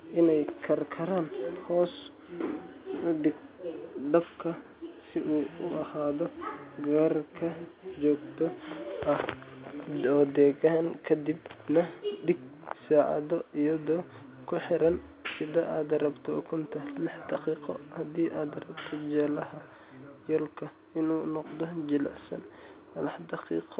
inay karkaraan, hoos u dhig dabka si uu u ahaado karkar joogto ah oo deggan, kadibna dhig saacadda iyadoo ku xiran sida aad rabto ukunta: lix daqiiqo haddii aad rabto jaallaha yolk inuu noqdo jilicsan, sagal daqiiqo